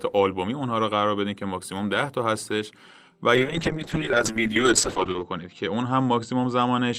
آلبومی اونها رو قرار بدین که ماکسیموم 10 تا هستش و یا اینکه میتونید از ویدیو استفاده بکنید که اون هم ماکسیموم زمانش